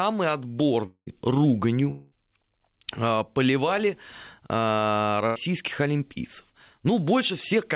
отборной руганью поливали российских олимпийцев. Ну, больше всех,